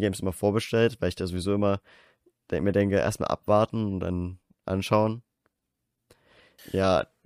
Games immer vorbestellt, weil ich da sowieso immer denk, mir denke, erstmal abwarten und dann anschauen. Ja.